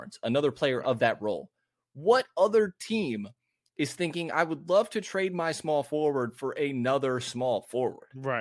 another player of that role what other team is thinking I would love to trade my small forward for another small forward right